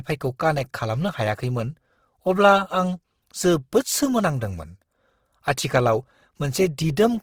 वाइ-फाइखौ connect खालामनो हायाखैमोन, अब्ला आं जोबोद सोमो नांदोंमोन। आथिखालाव, मोनसे दिदोम